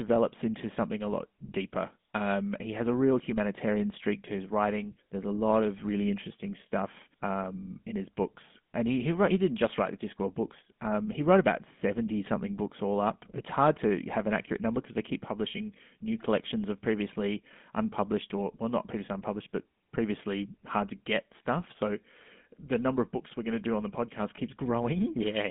develops into something a lot deeper um, he has a real humanitarian streak to his writing. There's a lot of really interesting stuff um, in his books, and he he, wrote, he didn't just write the Discworld books. Um, he wrote about seventy something books all up. It's hard to have an accurate number because they keep publishing new collections of previously unpublished or well, not previously unpublished, but previously hard to get stuff. So the number of books we're going to do on the podcast keeps growing. Yeah.